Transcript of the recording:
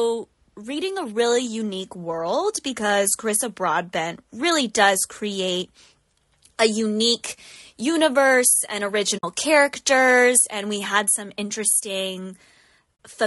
reading a really unique world because Carissa Broadbent really does create a unique universe and original characters. And we had some interesting